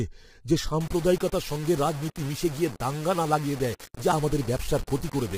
যে সাম্প্রদায়িকতার সঙ্গে রাজনীতি মিশে গিয়ে দাঙ্গা না লাগিয়ে দেয় যা আমাদের ব্যবসার ক্ষতি করে